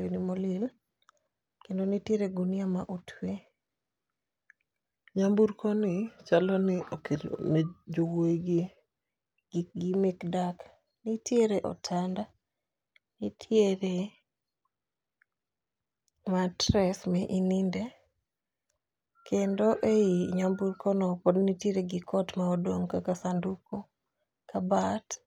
lewni ma olil kendo nitiere gunia ma otwe. Nyamburkoni chalo ni okelone jowuoyigi gik gi mek dak, nitiere otanda, nitiere mattress mininde, kendo ei nyamburkono pod nitiere gik ot ma odong' kaka sanduk, kabat